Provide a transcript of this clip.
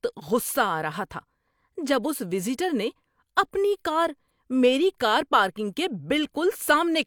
غصہ آ رہا تھا جب اس وزیٹر نے اپنی کار میری کار پارکنگ کے بالکل سامنے